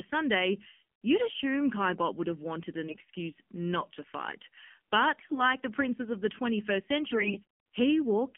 Sunday, you'd assume Caillebotte would have wanted an excuse not to fight. But like the princes of the 21st century, he walked